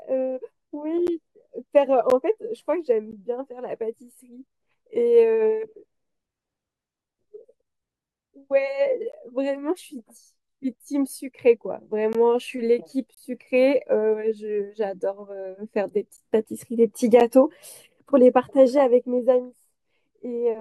Euh, oui, faire, euh, en fait, je crois que j'aime bien faire la pâtisserie. Et euh, ouais, vraiment, je suis, je suis team sucrée, quoi. Vraiment, je suis l'équipe sucrée. Euh, ouais, je, j'adore euh, faire des petites pâtisseries, des petits gâteaux pour les partager avec mes amis. Et